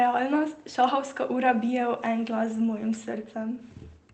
realnost, šahovska ura bije v en glas z mojim srcem.